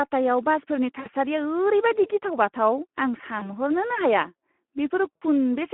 कलकातायाव बासफोरनि थासारिआ ओरैबायदि गिथाव बाथाव! आं सानह'रनोनो हाया बेफोरो खुनबेसे